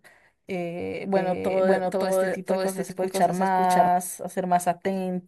eh, bueno, todo, todo este tipo de cosas, escuchar más, a ser más atento.